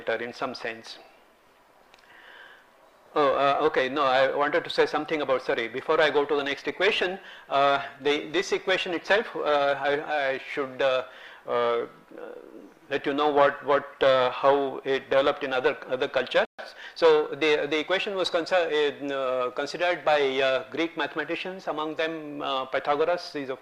later in some sense. Oh, uh, okay. No, I wanted to say something about Surrey. Before I go to the next equation, uh, the, this equation itself, uh, I, I, should uh, uh, let you know what, what uh, how it developed in other, other cultures. So, the, the equation was uh, considered by uh, Greek mathematicians among them uh, Pythagoras is of